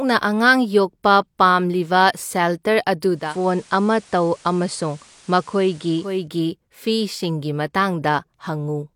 ꯑꯉꯥꯡ ꯌꯣꯛꯄ ꯄꯥꯝꯂꯤꯕ ꯁꯦꯜꯇꯔ ꯑꯗꯨꯗ ꯐꯣꯟ ꯑꯃ ꯇꯧ ꯑꯃꯁꯨꯡ ꯃꯈꯣꯏꯒꯤ ꯐꯤꯁꯤꯡꯒꯤ ꯃꯇꯥꯡꯗ ꯍꯪꯎ꯫